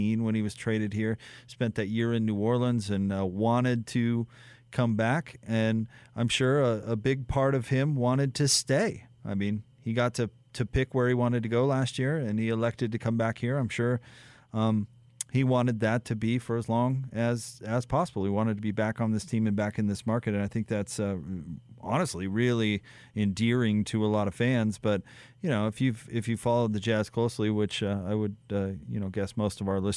when he was traded here, spent that year in New Orleans, and uh, wanted to come back. And I'm sure a, a big part of him wanted to stay. I mean, he got to to pick where he wanted to go last year, and he elected to come back here. I'm sure um, he wanted that to be for as long as as possible. He wanted to be back on this team and back in this market, and I think that's uh, honestly really endearing to a lot of fans. But you know, if you've if you followed the Jazz closely, which uh, I would uh, you know guess most of our